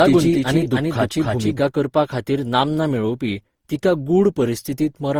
गुंतागुंतीची आनी दुख्खाची भुमिका करपा खातीर नामना मेळोवपी, तिका गूढ परिस्थितींत मरण